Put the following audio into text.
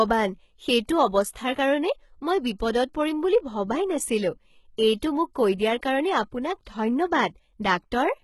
ভগৱান! সেইটো অৱস্থাৰ কাৰণে মই বিপদত পৰিম বুলি ভবাই নাছিলোঁ। এইটো মোক কৈ দিয়াৰ কাৰণে আপোনাক ধন্যবাদ, ডাক্তৰ।